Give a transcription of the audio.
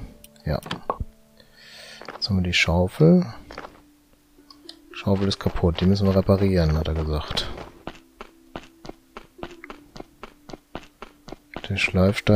ja haben wir die Schaufel. Schaufel ist kaputt, die müssen wir reparieren, hat er gesagt. Der Schleifstein